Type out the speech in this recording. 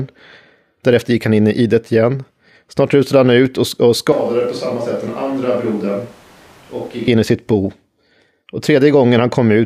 Därefter gick han in i idet igen. Snart rusade han ut och, och skadade på samma sätt den andra brodern och gick in i sitt bo. Och tredje gången han kom ut